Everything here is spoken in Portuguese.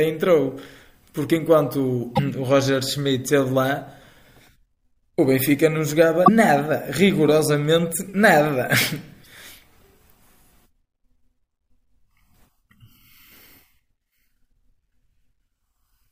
entrou. Porque enquanto o- Roger Schmidt esteve lá, o Benfica não jogava nada, rigorosamente nada.